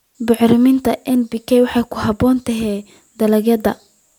Bacriminta NPK waxay ku habboon tahay dalagyada.